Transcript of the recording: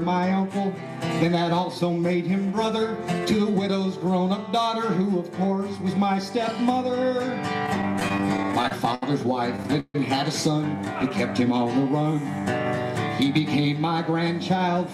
my uncle, then that also made him brother to the widow's grown-up daughter, who of course was my stepmother. My father's wife then had a son, and kept him on the run. He became my grandchild,